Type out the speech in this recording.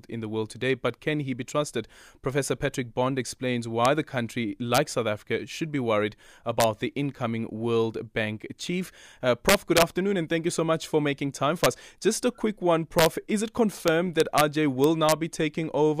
in the world today. But can he be trusted? Professor Patrick Bond explains why the country, like South Africa, should be worried about the incoming World Bank chief. Uh, Prof, good afternoon and thank you so much for making time for us. Just a quick one, Prof. Is it confirmed that Ajay will now be taking over